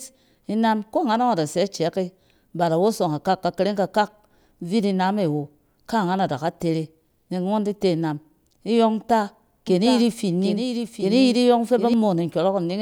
inam ko angan ↄng ada sɛ icɛk e. Bada wosong aka ka kareng kakak vit iname awo. Ka’ngam ada ka tere nek ngↄn di te inam iyↄng ta. Ke ini yet iti ning, ke ni yet iyↄng fɛ ba moon nkyↄrↄk ininge